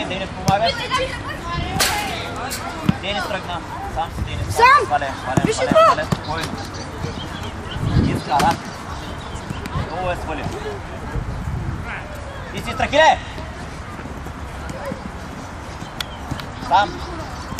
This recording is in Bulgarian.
Денис помага. Денис тръгна. Sam! Valeu, valeu, Vixe, valeu, valeu. Isso, cara, rápido. Boa, esse bolinho. Isso, isso, tranquilo. Sam.